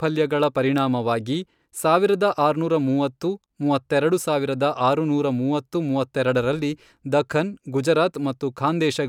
ವೈಫಲ್ಯಗಳ ಪರಿಣಾಮವಾಗಿ ಸಾವಿರದ ಆರುನೂರಾ ಮೂವತ್ತು-ಮೂವತ್ತೆರಡು ಸಾವಿರದ ಆರುನೂರ ಮೂವತ್ತು ಮೂವತ್ತೆರೆಡರಲ್ಲಿ, ದಖ್ಖನ್, ಗುಜರಾತ್ ಮತ್ತು ಖಾಂದೇಶಗಳಲ್ಲಿ